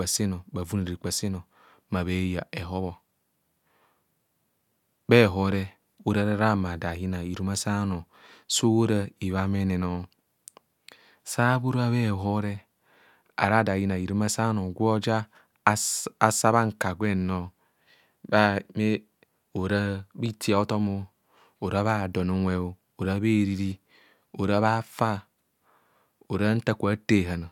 sen, bhavune rekpa sen bhahuma bheya ehibo. Bhe ehob re ora re aramada yma hirumase onoo so ora hibhamene no. Sa abhora bha ehobre araa ada yina hirumasa onoo gwe oja asabha nka gwem no. Bhaa ora bhaa itie ahothom, ora bha don unwe o, ora bha hɛfa, ora nta akubho athee hehano